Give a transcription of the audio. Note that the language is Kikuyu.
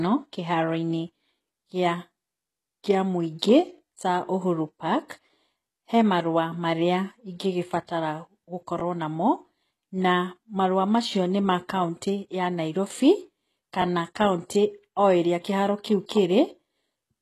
kĩharo-inĩ kĩa mũingĩ ta uhuru park, he marũa marĩa bataraga gũkorwo namo na marũa macio nĩ makauntĩ ya Nairobi kana kauntĩ o ĩrĩa kĩharo kĩu kĩrĩ.